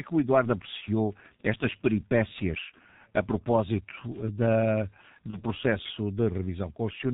que o Eduardo apreciou estas peripécias a propósito eh, da, do processo de revisão constitucional,